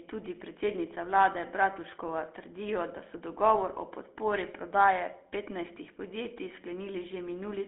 tudi predsednica vlade Bratuškova, trdijo, da so dogovor o podpori prodaje petnajstih podjetij sklenili že minuli